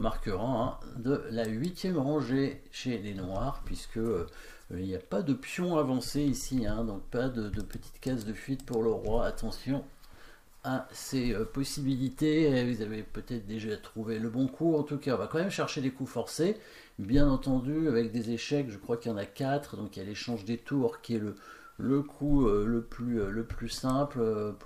remarquera, hein, de la huitième rangée chez les Noirs, puisque euh, il n'y a pas de pion avancé ici, hein. donc pas de, de petite case de fuite pour le roi, attention, ces euh, possibilités. Vous avez peut-être déjà trouvé le bon coup. En tout cas, on va quand même chercher des coups forcés. Bien entendu, avec des échecs, je crois qu'il y en a quatre. Donc il y a l'échange des tours qui est le, le coup euh, le, plus, euh, le plus simple